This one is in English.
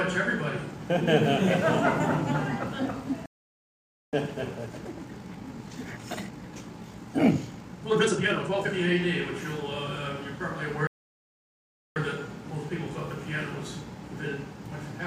much everybody. Who invents the piano in 1250 AD, which you'll, uh, you're probably aware that most people thought the piano was invented much